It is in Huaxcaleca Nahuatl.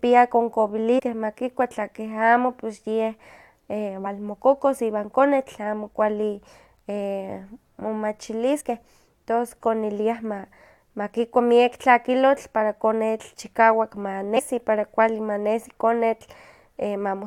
kipia konkowiliskeh ma kikua, tla keh amo pues yeh walmokokos iwan konetl iwa amo kuali momachiliskeh, tos koniliah ma makikua miek tlakilotl para konetl chikawak ma nesi, para kuali ma nesi konetl ma ma